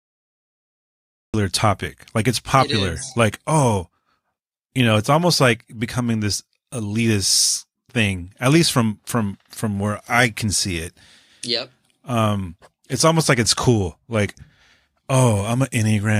popular topic. Like it's popular. It like, oh, you know, it's almost like becoming this elitist thing, at least from from from where I can see it. Yep. Um, it's almost like it's cool. Like, oh, I'm an Enneagram